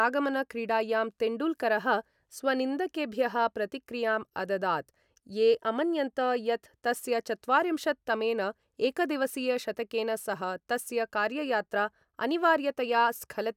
पुनरागमन क्रीडायां तेण्डूल्करः स्वनिन्दकेभ्यः प्रतिक्रियाम् अददात्, ये अमन्यन्त यत् तस्य चत्वारिंशत् तमेन एकदिवसीय शतकेन सह तस्य कार्ययात्रा अनिवार्यतया स्खलति